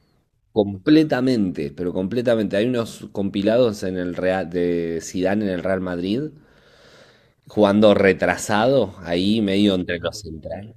Completamente, pero completamente. Hay unos compilados en el Real, de Zidane en el Real Madrid, jugando retrasado, ahí medio entre los centrales.